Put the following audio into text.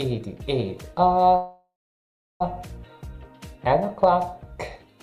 88 uh, 10 o'clock.